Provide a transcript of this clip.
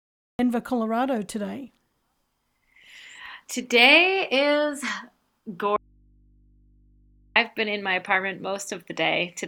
lovely Denver, Colorado today? Today is gorgeous. I've been in my apartment most of the day